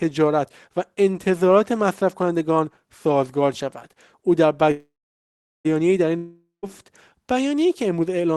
تجارت و انتظارات مصرف کنندگان سازگار شود او در بیانیه‌ای در این گفت بیانیه که امروز اعلام